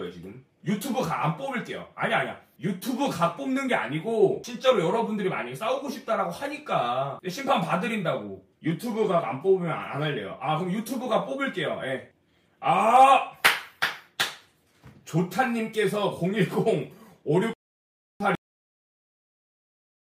거예요, 지금? 유튜브 가안 뽑을게요. 아니, 아니야. 유튜브 가 뽑는 게 아니고, 실제로 여러분들이 만약에 싸우고 싶다라고 하니까, 심판 봐드린다고. 유튜브 가안 뽑으면 안 할래요. 아, 그럼 유튜브 가 뽑을게요. 예. 아! 조탄님께서 010 5 6 8이